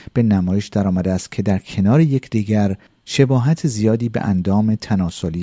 به نمایش درآمده است که در کنار یکدیگر شباهت زیادی به اندام تناسلی